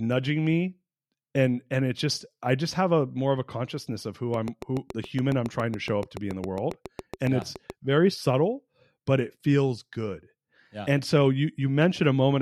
nudging me and and it just i just have a more of a consciousness of who i'm who the human i'm trying to show up to be in the world and yeah. it's very subtle but it feels good yeah. and so you you mentioned a moment